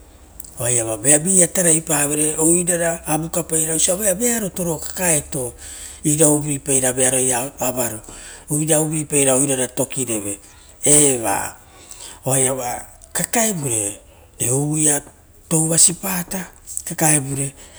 viaia tarai pavo re avuka pairana, ra oiso parave areo vearoto era kakaeto, ira uvui paira vearoaia avaro, oirara tokireve eva oaiava kakaevure reouvuia tovivasi pata,